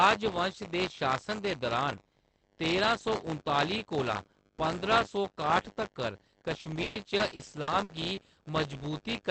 राजवंश दे शासन दे दुरान, तेरां सौ उनतालीं कोला पंदरां सौ काह्ट तक्कर, कश्मीर च इस्लाम गी मजबूती